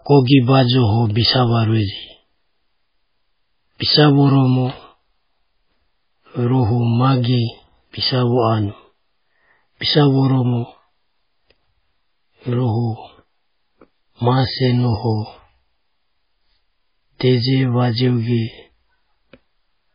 gogi bajoho bisavaureje, bisavoromo rohu mage bisa vo anue, bisavoromo, rohu masenoho deje vajioge